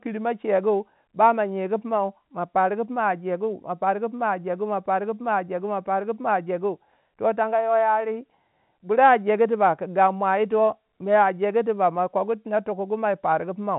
kiri ma chegu ba ma nyigu pumau. ma fargu puma a jegu ma fargu pima a jegu ma fargu pima a jegu ma pargu pima a jegu. Toh tanga yo ya rui bur a jegu tiba gamwa yito a jegu tuba. mo kogu tina tukugu ma fargu fimau